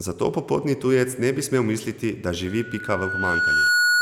Zato popotni tujec ne bi smel misliti, da živi Pika v pomanjkanju.